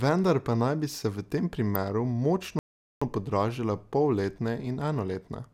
Vendar pa naj bi se v tem primeru močno podražile polletne in enoletne.